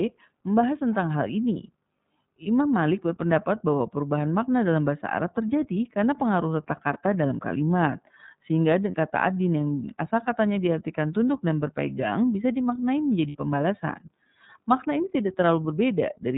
membahas tentang hal ini. Imam Malik berpendapat bahwa perubahan makna dalam bahasa Arab terjadi karena pengaruh letak kata dalam kalimat. Sehingga kata adin yang asal katanya diartikan tunduk dan berpegang bisa dimaknai menjadi pembalasan makna ini tidak terlalu berbeda dari